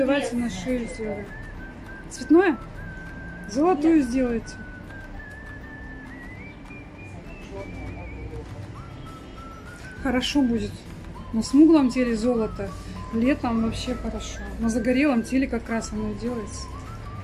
давайте на шею сделаем. Цветное? Золотую Нет. сделайте. Хорошо будет. На смуглом теле золото. Летом вообще хорошо. На загорелом теле как раз оно и делается.